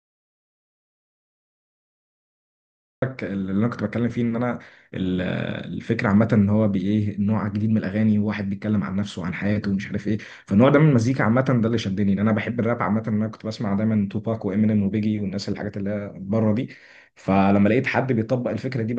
لك اللي انا كنت بتكلم فيه ان انا ال- الفكره عامه ان هو بي- ايه نوع جديد من الاغاني واحد بيتكلم عن نفسه وعن حياته ومش عارف ايه فالنوع ده من المزيكا عامه ده اللي شدني لان انا بحب الراب عامه إن انا كنت بسمع دايما توباك وامينيم وبيجي والناس الحاجات اللي هي بره دي فلما لقيت حد بيطبق الفكره دي